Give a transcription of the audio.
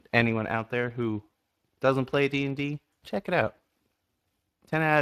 anyone out there who doesn't play D&D, check it out. 10 out